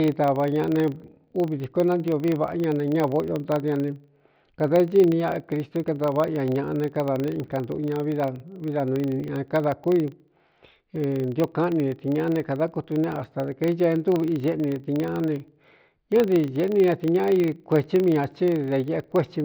í dava ñaꞌa ne uvi dīko nántio vi vāꞌá ña ne ña vóꞌyo ntádia ne kādā ɨni a cristu kantaváꞌa ña ñaꞌa ne káda ne inka ntuꞌu ña vi da nuu ini ñane kádā kú i ntio kaꞌni e tii ñaꞌa ne kādá kutu ne asta de kaiñee ntúviꞌ i eꞌnu etɨi ñaꞌa ne ñá nti ñeꞌnu ñati ñaꞌa i kuēchí mii ñā chí de ēꞌe